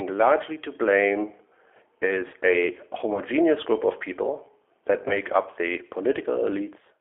largely to blame is a homogeneous group of people that make up the political elites,